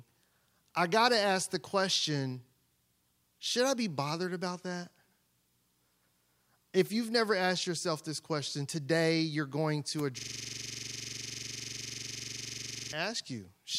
I got to ask the question should I be bothered about that? If you've never asked yourself this question, today you're going to address ask you